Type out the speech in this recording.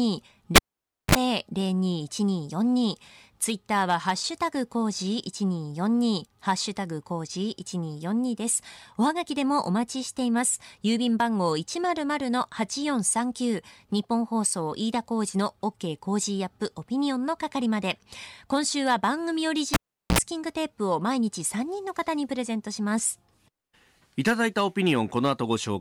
0570-021242。ツイッターはハッシュタグ工事1242、ハッシュタグ工事1242です。おはがきでもお待ちしています。郵便番号100-8439、日本放送飯田工事の OK 工事アップオピニオンの係まで。今週は番組オリジスキングテープを毎日3人の方にプレゼントします。いただいたオピニオン、この後ご紹